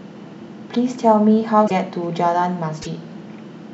please tell me how get to Jalan Masjid